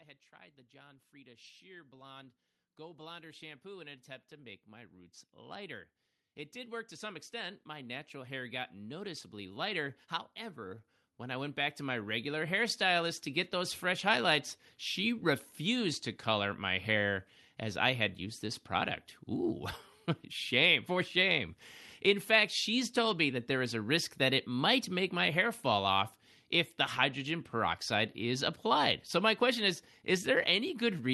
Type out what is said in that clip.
had tried the John Frieda Sheer Blonde Go Blonder shampoo in an attempt to make my roots lighter. It did work to some extent. My natural hair got noticeably lighter. However, when I went back to my regular hairstylist to get those fresh highlights, she refused to color my hair as I had used this product. Ooh, shame, for shame. In fact, she's told me that there is a risk that it might make my hair fall off if the hydrogen peroxide is applied. So my question is is there any good